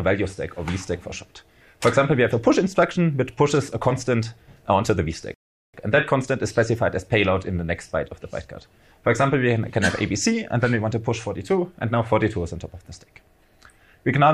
value stack, or vstack for short. For example, we have a push instruction, which pushes a constant onto the vStack. And that constant is specified as payload in the next byte of the bytecode. For example, we can have ABC, and then we want to push 42, and now 42 is on top of the stack. We can